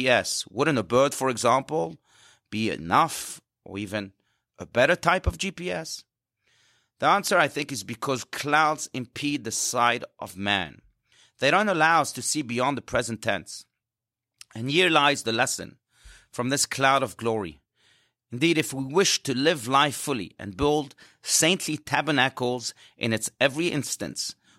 GPS? Wouldn't a bird, for example, be enough or even a better type of GPS? The answer, I think, is because clouds impede the sight of man. They don't allow us to see beyond the present tense. And here lies the lesson from this cloud of glory. Indeed, if we wish to live life fully and build saintly tabernacles in its every instance,